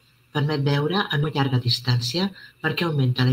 permet veure a o llarga distància perquè augmenta